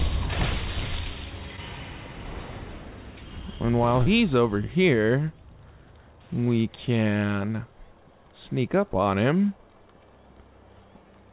And while he's over here, we can sneak up on him.